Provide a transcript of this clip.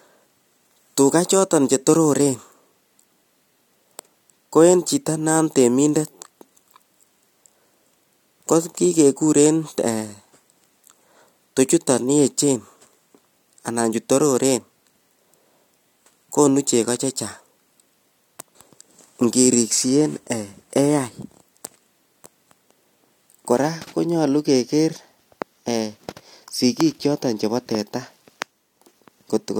tuga choton chetororen Koen Chito natemindet kokakekuren tuchuton yechen anan chutororen konu chego chechang ngirisien AI koraa konyalu keger sikik choton chebo teta kot ko